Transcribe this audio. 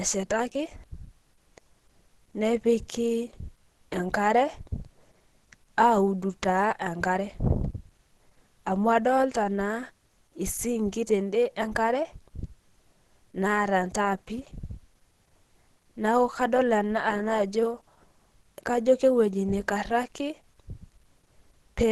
nateshetaki nepiki enkare audibtaa enkarebamu adolta taa isinki lenkare naata ntaapi neaku kadolta ajo kewpi naikarako